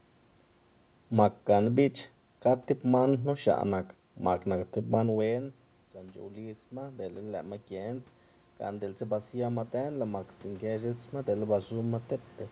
Mak gana biꞌch, kad tib man knu x̱aꞌ nak. Mak nak tib man wen c̲h̲an c̲h̲ow lidzma dele lëꞌma giend gana diꞌltsa ba siama dën lëꞌ mak sdzinkë x̱itsma dele ba zuma tipta,